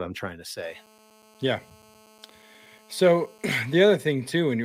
i'm trying to say yeah so the other thing too when you're,